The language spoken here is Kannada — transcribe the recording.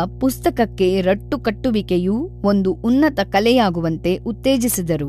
ಪುಸ್ತಕಕ್ಕೆ ರಟ್ಟು ಕಟ್ಟುವಿಕೆಯು ಒಂದು ಉನ್ನತ ಕಲೆಯಾಗುವಂತೆ ಉತ್ತೇಜಿಸಿದರು.